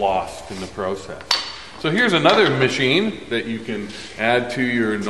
lost in the process. So here's another machine that you can add to your